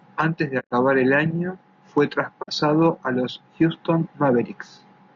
Antes de acabar el año fue traspasado a los Houston Mavericks.